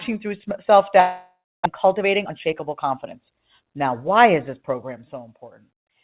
through self doubt, and cultivating unshakable confidence. Now, why is this program so important?